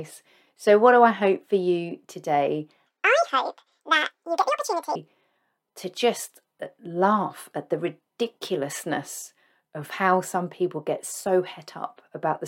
face. So, what do I hope for you today? I hope that you get the opportunity to just uh, laugh at the ridiculousness of how some people get so het up about the